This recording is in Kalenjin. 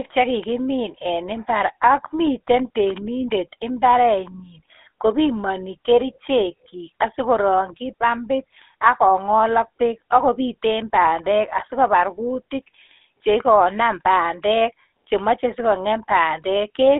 chekikimin en imbar. Ak miten temindet imbarenyin kopimoni kerichek asikorokyii pampit ak kongol ak beek, akobiten bandek ,asikobar kuutik chekonaam bandek. chemoche sikongeem bandek,